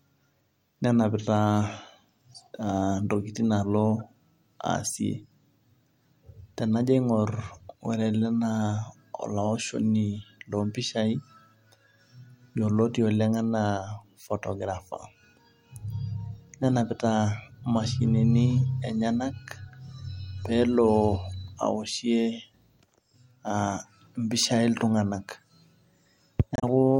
nenapita ntokitin alo aasie tenajo aingor ore ele na olaoshoni lompishai yioloti ana photographer nenapita mashinini enyenak pelo aoshie mpishai ltunganak neaku